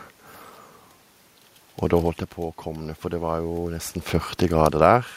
Og da holdt jeg på å kovne, for det var jo nesten førti grader der.